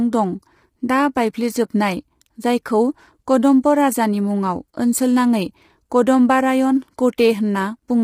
दं, दा बायफ्लेजोबनाय, जायखौ कदम्ब राजानि मुङाव ओनसोलनाङै कदम्बारायण कोटे होन्ना